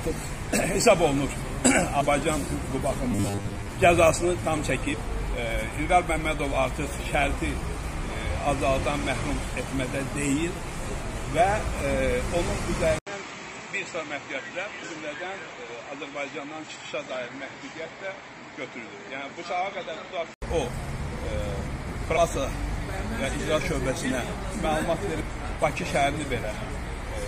artıq hesab olunur Azərbaycan hüququ baxımından cəzasını tam çəkib. E, İlqar Məhmədov artıq şərti e, azaldan məhrum etmədə deyil və e, onun üzərindən bir sıra məhdudiyyətlər, o cümlədən e, Azərbaycandan çıxışa dair məhdudiyyət də götürdü. Yəni bıçağa qədər tutaq ki, o e, probasiya və yəni icra şöbəsinə məlumat Bakı şəhərini belə e,